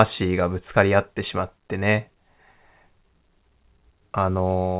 魂がぶつかり合ってしまってね、あの、